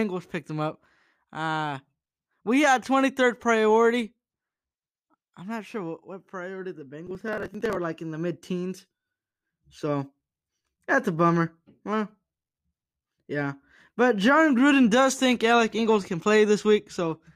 Bengals picked him up. Uh, we got 23rd priority. I'm not sure what, what priority the Bengals had. I think they were like in the mid teens. So that's a bummer. Well, yeah. But Jon Gruden does think Alec Ingold can play this week. So